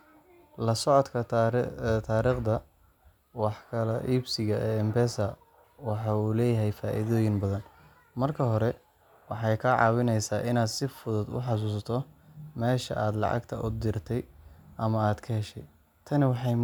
La socodka taariikhda wax kala iibsiga ee M-Pesa waxa uu leeyahay faa’iidooyin badan. Marka hore, waxa ay kaa caawinaysaa inaad si fudud u xasuusato meesha aad lacagta u dirtay ama aad ka heshay. Tani waxay